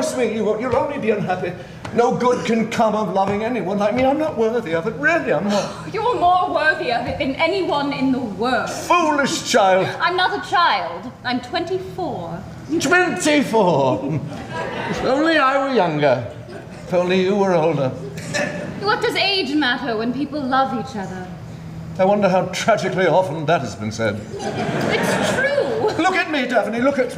me you won't. You'll only be unhappy. No good can come of loving anyone like me. I'm not worthy of it. Really, I'm not. You're more worthy of it than anyone in the world. Foolish child. I'm not a child. I'm 24. 24? if only I were younger. If only you were older. What does age matter when people love each other? I wonder how tragically often that has been said. It's true. Look at me, Daphne, look at